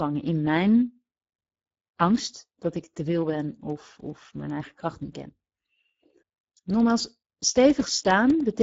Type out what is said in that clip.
in mijn angst dat ik te veel ben of, of mijn eigen kracht niet ken. Nogmaals, stevig staan